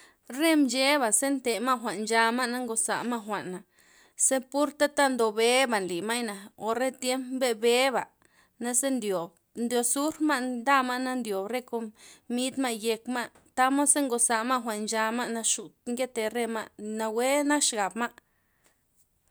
Re mcheba' ze ntema' jwa'n ncha ma' na ngoxa ma' jwa'na, ze pur ta ndo beba' nli ma'yna o re tiemp bebe'ba', naze ndyob ndyozur ma' nda ma'na ndyo re komid ma' yek ma' thamod ze ngozama' jwa'n nchama' naxut nkete re ma', nawe nak xabma'.